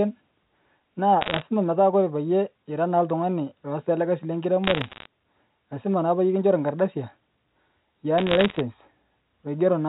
naa lasima metaa paye ira naa ltung'ani looasita ale kasi lekiremore lasima naa paye nkichori nkardasia yaani license logero